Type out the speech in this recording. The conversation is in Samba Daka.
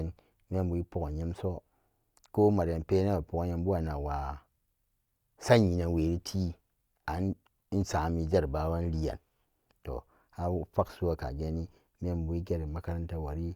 membu epogan nyamso ko emaden penan ema emapogan nyembo anakwa sayinanwe riti an osom jarabawa enlian to afag su'akageni membu egeri makaranta wari